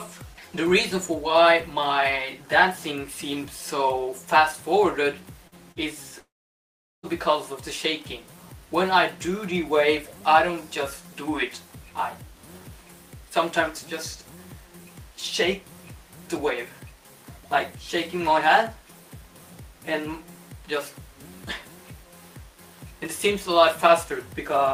The reason for why my dancing seems so fast forwarded is because of the shaking. When I do the wave, I don't just do it. I sometimes just shake the wave, like shaking my hand and just it seems a lot faster because